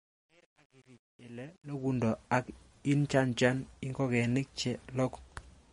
Keer ak irib ele logundo ak inchanchan ingogenik che logu.